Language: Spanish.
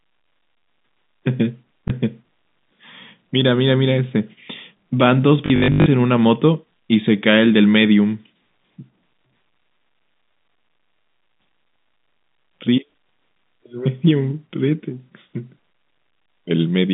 mira, mira, mira este. Van dos videntes en una moto y se cae el del medium. Ríe, el medium, ríete. El